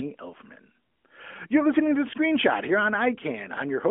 Elfman. You're listening to the Screenshot here on ICAN. I'm your host,